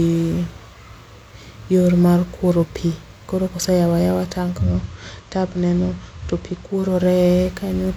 yor mar kworo pi, koro koseyawayawa tank no, tap ne no to pi kworore kanyo